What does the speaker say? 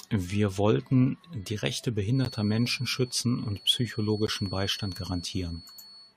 Wir wollten die Rechte behinderter Menschen schützen und psychologischen Beistand garantieren.